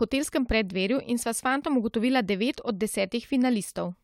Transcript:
hotelskem preddverju in sva s fantom ugotovila devet od desetih finalistov.